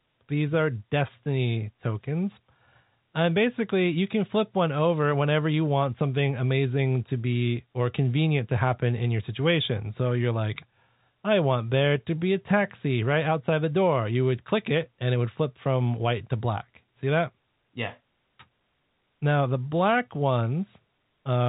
These are destiny tokens. And basically, you can flip one over whenever you want something amazing to be or convenient to happen in your situation. So you're like, I want there to be a taxi right outside the door. You would click it and it would flip from white to black. See that? Yeah. Now, the black ones